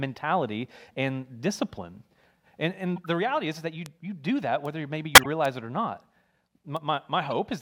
mentality and discipline. And, and the reality is that you, you do that whether maybe you realize it or not. My, my, my hope is